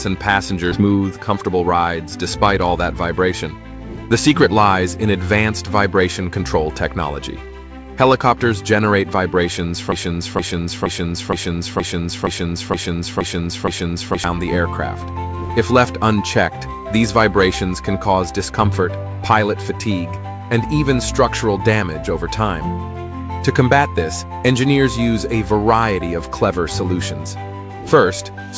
and passengers smooth, comfortable rides despite all that vibration? The secret lies in advanced vibration control technology. Helicopters generate vibrations from around the aircraft. If left unchecked, these vibrations can cause discomfort, pilot fatigue, and even structural damage over time. To combat this, engineers use a variety of clever solutions. First,